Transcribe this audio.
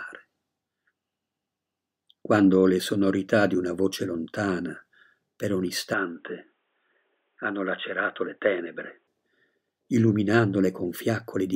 Quando le sonorità di una voce lontana, per un istante, hanno lacerato le tenebre, illuminandole con fiaccoli di